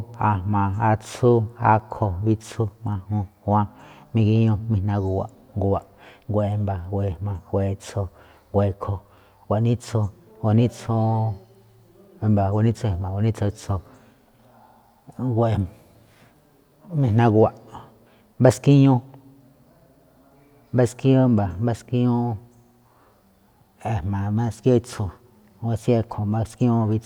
a̱jma̱, atsú, akho̱, witsu, majuun, juaan, migiñu, mijna̱ gu̱wa̱ꞌ, gu̱wa̱ꞌ, gu̱wa̱ꞌ e̱mba̱, gu̱wa̱ꞌ e̱jma̱, gu̱wa̱ꞌ e̱tso̱, gu̱wa̱ꞌ e̱kho̱, gu̱wa̱ꞌ nítsu, gu̱wa̱ꞌ nítsu e̱mba̱, gu̱wa̱ꞌ nítsu e̱jma̱, gu̱wa̱ꞌ nítsu e̱tso̱, mijna gu̱wa̱ꞌ, mbá skíñú, mbá skíñú e̱mba̱, mbá skíñú e̱jma̱, mbá skíñú e̱tso̱, mbá skíñú e̱kho̱, mbá skíñú